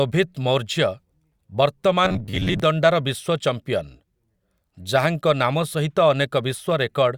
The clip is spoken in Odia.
ଶୋଭିତ୍ ମୌର୍ଯ୍ୟ ବର୍ତ୍ତମାନ ଗିଲି ଦଣ୍ଡାର ବିଶ୍ୱ ଚମ୍ପିୟନ୍, ଯାହାଙ୍କ ନାମ ସହିତ ଅନେକ ବିଶ୍ୱ ରେକର୍ଡ